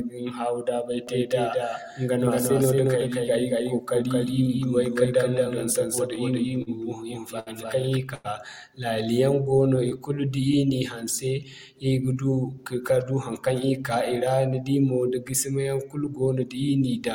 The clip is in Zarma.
ga ni haawu-daabay te da ɲga no a se no da kaydiya ka ir ga kookari ir ma duway ka daŋ, doŋ sabida ir ma du hinfaani kaŋ ir ka. Laali yaŋ goono ikulu da ir na i hanse ir ga du, ka du haŋkaŋ ir ka i ra ni di mo, gisima haŋ kulu goono da ir na i daŋ